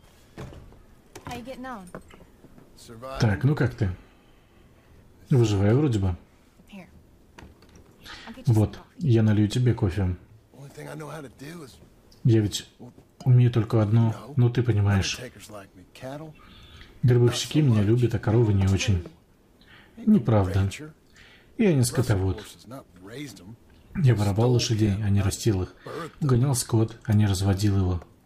Так, ну как ты? Выживаю вроде бы. Вот, я налью тебе кофе. Я ведь умею только одно, ну ты понимаешь. Гробовщики меня любят, а коровы не очень. Неправда. Я не скотовод. Я воровал лошадей, а не растил их. Угонял скот, а не разводил его.